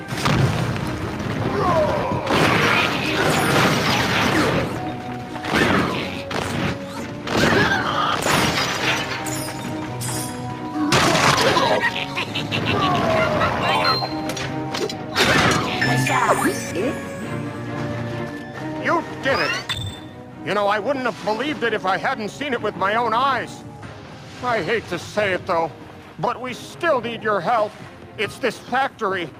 You know, I wouldn't have believed it if I hadn't seen it with my own eyes. I hate to say it, though, but we still need your help. It's this factory.